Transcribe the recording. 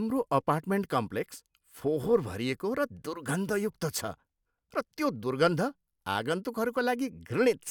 हाम्रो अपार्टमेन्ट कम्प्लेक्सको फोहोर भरिएको र दुर्गन्धयुक्त छ र त्यो दुर्गन्ध आगन्तुकहरूका लागि घृणित